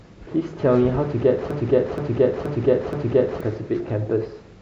please tell me how to get to Pacific Campus